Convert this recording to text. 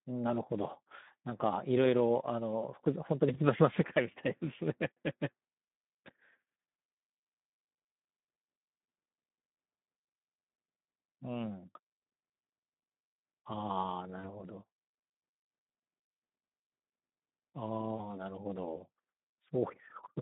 なるほど。なんか、いろいろ、あの、複雑、本当に複雑な世界みたいですね。うん。ああ、なるほど。あなるほど。そう